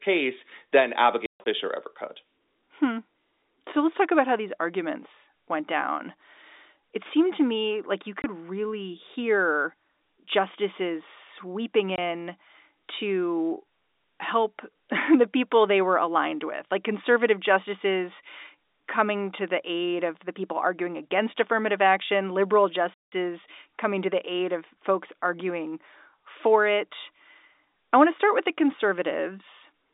case than Abigail Fisher ever could. Hmm. So let's talk about how these arguments went down. It seemed to me like you could really hear justices sweeping in to help the people they were aligned with, like conservative justices coming to the aid of the people arguing against affirmative action, liberal justices coming to the aid of folks arguing for it. I want to start with the conservatives.